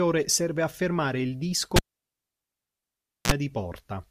serve a fermare il disco di porta.